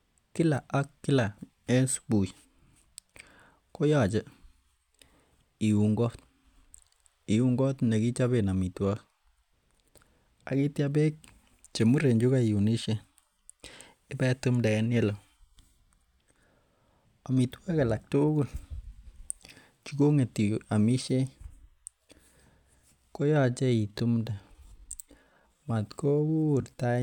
Kila ak Kila en subui koyoche iun kot, iuun kot nekichoben amituokik aitya bek chemuren che koiunisien ipetumte en yeloo. Amituakik alak tugul che kong'et iomisie koyoche itumte maat kobur itai